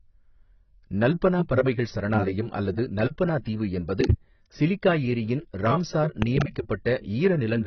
நல்பனா பறவைகள் சரணாலயம் அல்லது நல்பனா தீவு என்பது சிலிகா ஏரியின் ராம்சார் நியமிக்கப்பட்ட ஈரநிலங்களின்